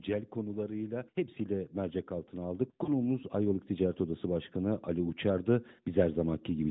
güncel konularıyla hepsiyle mercek altına aldık. Konuğumuz Ayvalık Ticaret Odası Başkanı Ali Uçar'dı. Biz her zamanki gibi